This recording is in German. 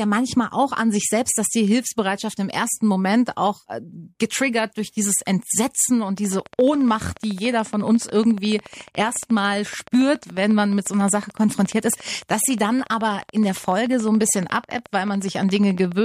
ja manchmal auch an sich selbst, dass die Hilfsbereitschaft im ersten Moment auch äh, getriggert durch dieses Entsetzen und diese Ohnmacht, die jeder von uns irgendwie erstmal spürt, wenn man mit so einer Sache konfrontiert ist, dass sie dann aber in der Folge so ein bisschen abebbt, weil man sich an Dinge gewöhnt,